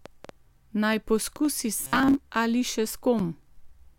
Naj poskusi sam ali še s kom?